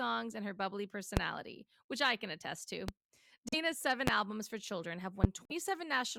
songs and her bubbly personality, which I can attest to. Dana's seven albums for children have won 27 national